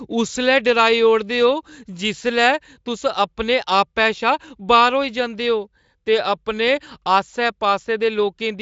उसलै डराई ओड़दे ओ जिसलै तुस अपना आपै शा बाह्‌र होई जंदे ओ ते अपने आस्सै-पास्सै दे लोकें